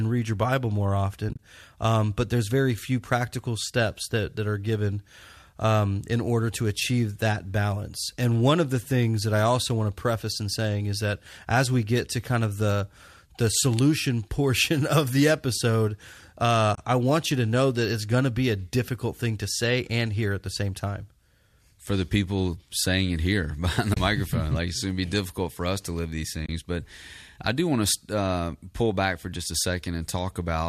read your Bible more often. Um, but there's very few practical steps that, that are given. Um, in order to achieve that balance. And one of the things that I also want to preface in saying is that as we get to kind of the the solution portion of the episode, uh, I want you to know that it's going to be a difficult thing to say and hear at the same time for the people saying it here behind the microphone. like it's going to be difficult for us to live these things, but I do want to uh, pull back for just a second and talk about